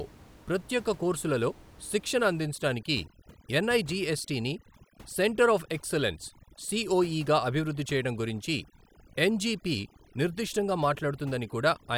ప్రత్యేక కోర్సులలో శిక్షణ అందించడానికి ఎన్ఐజిఎస్టిని సెంటర్ ఆఫ్ ఎక్సలెన్స్ సిఒఈ గా అభివృద్ధి చేయడం గురించి ఎన్జీపీ నిర్దిష్టంగా మాట్లాడుతుందని కూడా